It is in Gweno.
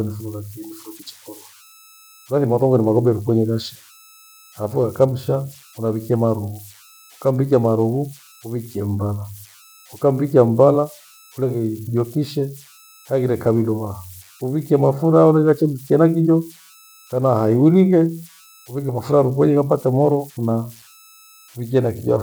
nifurie vakiini fokichekorwa. Vengi mathonge na maghobe rukwenyi kashi hafu wakamsha unawikie marughu. Ukamvikia marughu uwikie mbala ukamwikia mbala kuleke kijo kishe haghire kamandu vaa. Uwikie mafura onaga chenji kinakijo kana hai ulinge uwike mafura rukwenyi kapata moro uwikie na kijafu